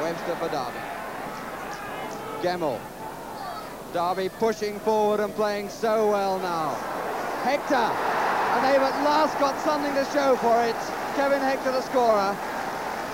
Webster for Derby. Gemmill Derby pushing forward and playing so well now. Hector, and they've at last got something to show for it. Kevin Hector, the scorer.